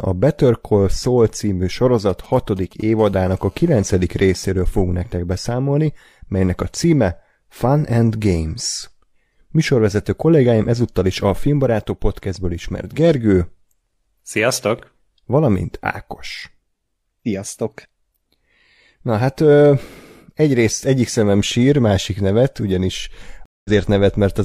a Better Call Saul című sorozat hatodik évadának a kilencedik részéről fogunk nektek beszámolni, melynek a címe Fun and Games. Műsorvezető kollégáim ezúttal is a Filmbarátok podcastből ismert Gergő. Sziasztok! Valamint Ákos. Sziasztok! Na hát egyrészt egyik szemem sír, másik nevet, ugyanis azért nevet, mert az